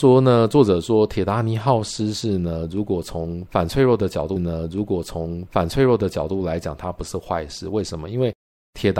说呢，作者说铁达尼号失事呢，如果从反脆弱的角度来讲，它不是坏事，为什么？因为铁